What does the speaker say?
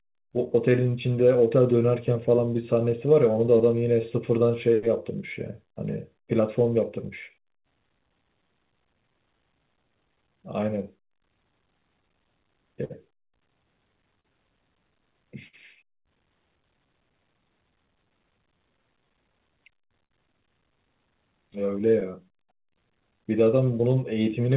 bu otelin içinde otel dönerken falan bir sahnesi var ya onu da adam yine sıfırdan şey yaptırmış yani. Hani platform yaptırmış. Aynen. Ya, öyle ya. Bir de adam bunun eğitimini